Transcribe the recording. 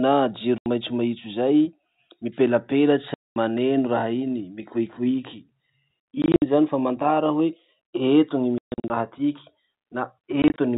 na jiro maitsomaitso zay, mipelapelatsy maneno raha iny, mikoikoiky. Iny zany famantara hoe eto gny misy any raha tiky na eto ny